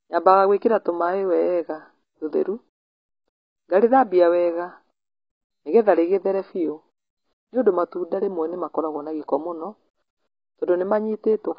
nyambaga gwĩkĩra tũmaĩ weega tũtheru, ngarĩthambia wega nĩgetha rĩgĩthere biũ, nĩ ũndũ matunda rĩmwe nĩ makoragwo na gĩko mũno, tondũ nĩ manyitĩtwo,